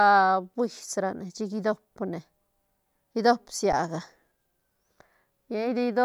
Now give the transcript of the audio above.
fuis ra ne chic idobne- idob bsiaga lla de idob